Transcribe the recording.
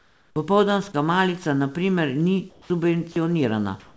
Popoldanska malica, na primer, ni subvencionirana.